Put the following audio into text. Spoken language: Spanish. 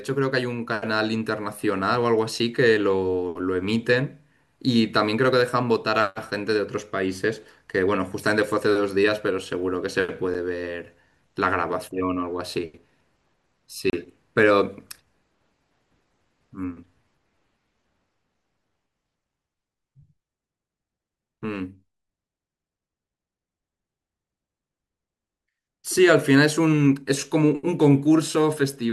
hecho, creo que hay un canal internacional o algo así que lo, lo emiten. Y también creo que dejan votar a gente de otros países, que bueno, justamente fue hace dos días, pero seguro que se puede ver la grabación o algo así. Sí, pero... mm, mm. Sí, al final es un, es como un concurso, festival,